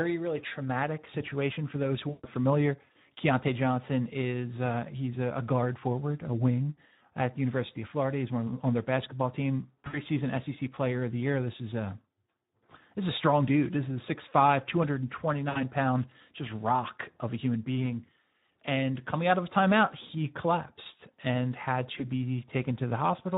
really traumatic situation for those who familiar. Keyontae Johnson is uh, he's a, a, guard forward, a wing at University of Florida. He's one on their basketball team, preseason SEC Player of the Year. This is a this is a strong dude. This is a 6'5, 229 pound, just rock of a human being. And coming out of a timeout, he collapsed and had to be taken to the hospital.